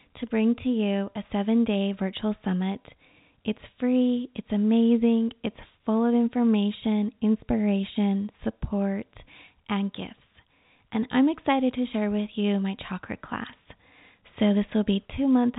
to bring to you a seven day virtual summit. It's free, it's amazing, it's full of information, inspiration, support, and gifts and I'm excited to share with you my chakra class. So, this will be two month